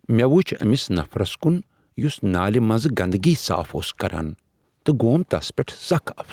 مےٚ وچھ أمس نفرس کن یس نالہ منزٕ گندٕگی صاف کران اوس تہٕ گوم تس پیٹھ سکھ